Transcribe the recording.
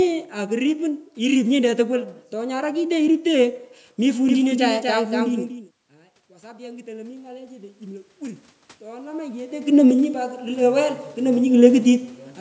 akuripun irip nyinte tukul tonyara kite iruptegho mi fundinechae chang fundino aai kwa sapu ye nguton lo mi ngale chete yum lowur tonamanyi chete kunomunyi kulo lawel kunomunyi